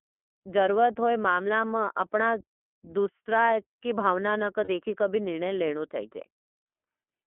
जरूरत हुई मामला में अपना दूसरा की भावना ने भी देख कर निर्णय लेना चाहीज।